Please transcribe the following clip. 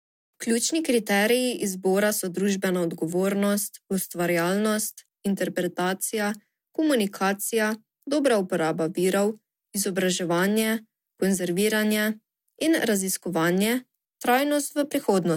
Ključni kriteriji izbora so družbena odgovornost, ustvarjalnost, interpretacija, komunikacija, dobra uporaba virov, izobraževanje, konzerviranje in raziskovanje, trajnostnost v prihodnosti.